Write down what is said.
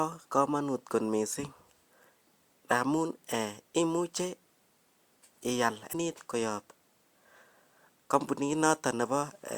komonut kot missing ngamun imuche iyal laini koyob kompunit noton nebo